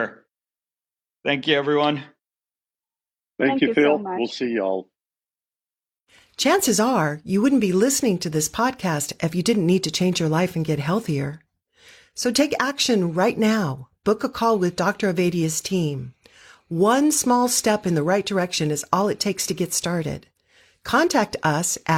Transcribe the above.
Thank you, everyone. Thank, Thank you, Phil. So we'll see y'all. Chances are you wouldn't be listening to this podcast if you didn't need to change your life and get healthier. So take action right now. Book a call with Dr. Ovadia's team. One small step in the right direction is all it takes to get started. Contact us